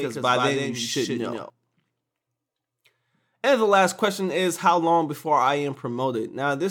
Because by then you should know. And the last question is how long before I am promoted? Now, this